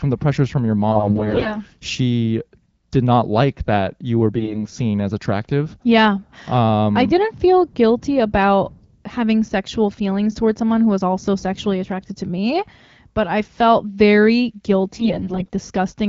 from the pressures from your mom where yeah. she did not like that you were being seen as attractive. Yeah. Um, I didn't feel guilty about having sexual feelings towards someone who was also sexually attracted to me, but I felt very guilty and like disgusting